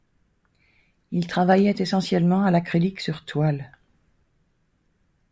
Il travaillait essentiellement à l'acrylique sur toile.